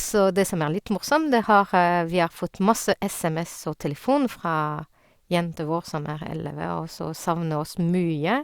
så det som er litt morsom, det har vi har fått masse SMS og telefon fra jenta vår som er elleve og så savner oss mye.